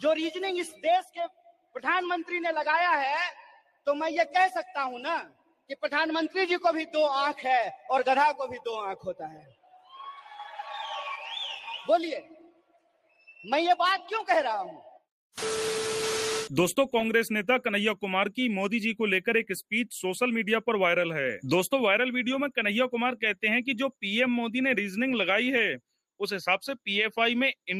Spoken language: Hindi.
जो रीजनिंग इस देश के प्रधानमंत्री ने लगाया है तो मैं ये कह सकता हूं ना कि प्रधानमंत्री जी को भी दो आंख है और गधा को भी दो आंख होता है बोलिए मैं ये बात क्यों कह रहा हूँ दोस्तों कांग्रेस नेता कन्हैया कुमार की मोदी जी को लेकर एक स्पीच सोशल मीडिया पर वायरल है दोस्तों वायरल वीडियो में कन्हैया कुमार कहते हैं कि जो पीएम मोदी ने रीजनिंग लगाई है उस हिसाब से पीएफआई में